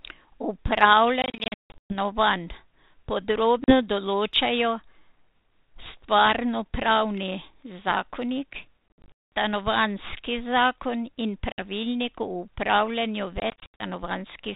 Upravljanje stanovanj podrobno določajo stvarnopravni zakonik, stanovanjski zakon in pravilnik o upravljanju večstanovanjskih